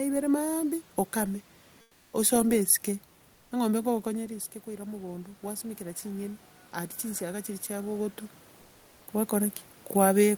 ibere maambia, okame, osombe esike, eng'ombe nkokokonya ere esike koira mogondo, kwasimekera ching'eni aria chinsiaga chiri chiabo ogotwa, kwakora ki? Kwabeka